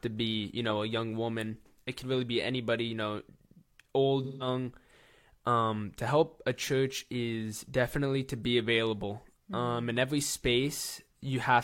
to be, you know, a young woman it could really be anybody, you know, old, young. Um, to help a church is definitely to be available. Mm-hmm. Um, in every space, you have